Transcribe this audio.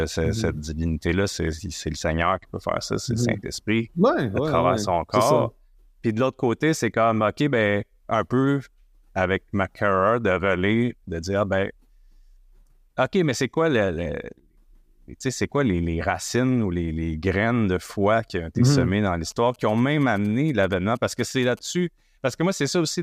mm-hmm. cette divinité-là, c'est, le Seigneur qui peut faire ça, c'est le mm-hmm. Saint-Esprit, à travers son corps. Puis de l'autre côté, c'est comme, OK, ben, un peu avec carrière de voler, de dire, ben, OK, mais c'est quoi c'est quoi les, racines ou les, graines de foi qui ont été mhm. semées dans l'histoire, qui ont même amené l'avènement, parce que c'est là-dessus. Parce que moi, c'est ça aussi,